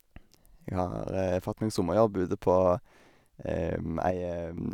Jeg har fått meg sommerjobb ute på ei øy